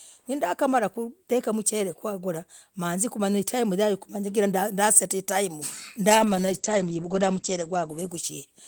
ndakamarah kudekah, mchel yaah, gulah. mazikunyaa, time. ndasetah, time. ndamanya, time. yakuseta, mchel gwah. guvee. gushii.